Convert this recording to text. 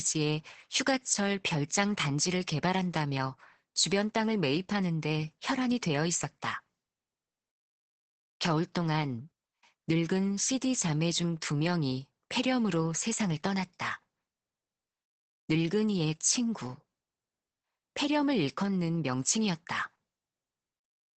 브리지에 휴가철 별장 단지를 개발한다며 주변 땅을 매입하는데 혈안이 되어 있었다. 겨울 동안 늙은 CD 자매 중 두 명이 폐렴으로 세상을 떠났다. 늙은이의 친구. 폐렴을 일컫는 명칭이었다.